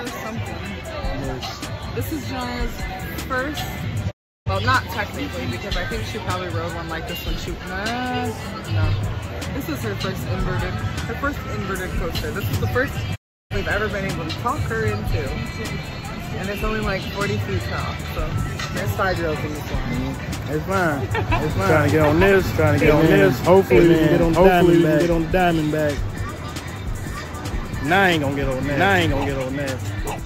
Yes. This is Jonah's first, well, not technically, because I think she probably rode one like this when she, nah, uh, no. This is her first inverted, her first inverted coaster. This is the first we've ever been able to talk her into and it's only like 40 feet tall. So there's five year olds in this one. Mm-hmm. That's fine. We're trying to get on this, and then hopefully we can get on the Diamondback. Now I ain't gonna get on that.